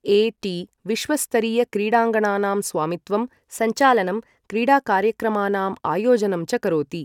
विश्वस्तरीयक्रीडाङ्गणानां स्वामित्वं, संचालनं, क्रीडाकार्यक्रमाणाम् आयोजनं च करोति।